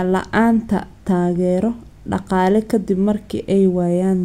la'aanta taageero dhaqaale ka dib markii ay waayaan